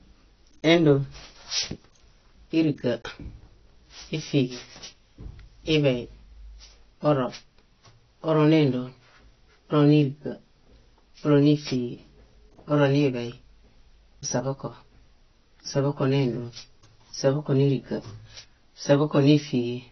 . Éndo, íriga, ífiġi, iḃey, oro, oro néndon, oro níriga, oro nífiġi, oro niiḃey, kuseḃoko, kuseḃoko néndon, kuseḃoko níriga, kuseḃoko nífiġi,